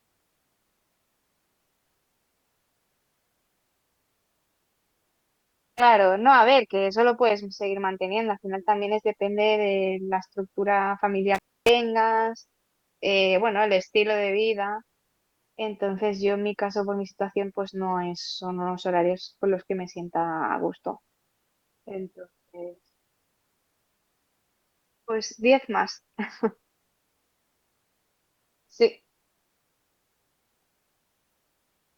Claro, no, a ver, que eso lo puedes seguir manteniendo. Al final también es depende de la estructura familiar tengas, eh, bueno, el estilo de vida. Entonces yo en mi caso, por mi situación, pues no es, son unos horarios con los que me sienta a gusto. Entonces, pues diez más. Sí,